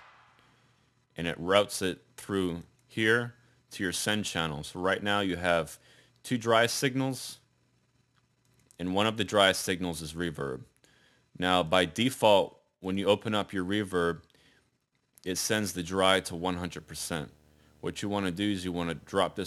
and it routes it through here to your send channel. So right now you have two dry signals and one of the driest signals is reverb. Now, by default, when you open up your reverb, it sends the dry to 100%. What you want to do is you want to drop this